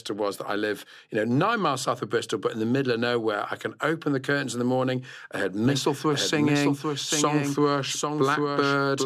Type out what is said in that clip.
was that I live, you know, nine miles south of Bristol, but in the middle of nowhere. I can open the curtains in the morning. I heard mistle thrush singing, song thrush, blackbird,